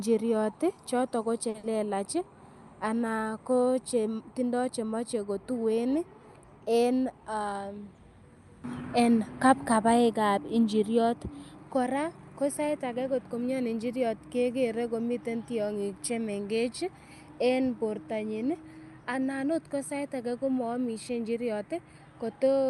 injiryot choton ko che le lach ana ko chetindoi chemoche kotuuen en kapkabaik ab injiryot. Kora ko sait age komioni injiryot keger komiten tiong'ik che mengech en bortanin anan ot ko sait age komoamishe njiryot koto